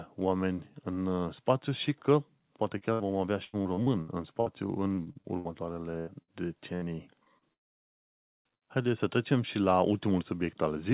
oameni în uh, spațiu și că poate chiar vom avea și un român în spațiu în următoarele decenii. Haideți să trecem și la ultimul subiect al